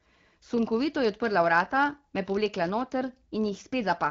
Sunkovito je odprla vrata, me povlekla noter in jih spet